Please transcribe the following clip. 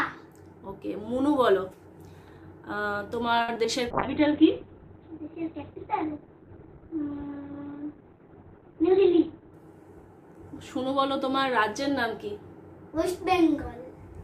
ওকে মুনু বলো তোমার দেশের ক্যাপিটাল কি দেশের ক্যাপিটাল নিউ শুনো বলো তোমার রাজ্যের নাম কি ওয়েস্ট বেঙ্গল